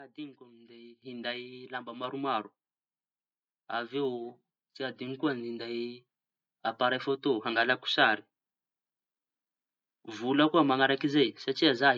adiñoko minday hinday lamba maromaro. Avy eo tsy adiño koa ny minday aparey fôtô angalako sary. Vola koa mañaraky zay satria zaho